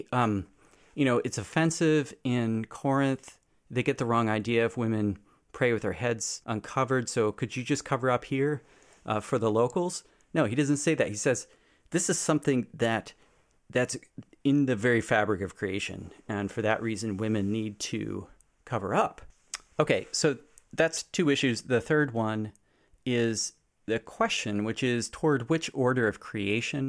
um, you know, it's offensive in Corinth. They get the wrong idea if women pray with their heads uncovered. So could you just cover up here uh, for the locals? No, he doesn't say that. He says, this is something that that's in the very fabric of creation. And for that reason, women need to cover up. Okay, so that's two issues. The third one is the question, which is toward which order of creation